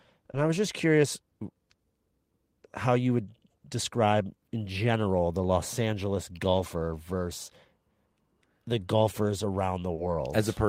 And I was just curious how you would describe, in general, the Los Angeles golfer versus the golfers around the world as a